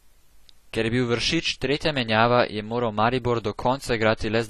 Ker je bil Vršič tretja menjava, je moral Maribor do konca igrati le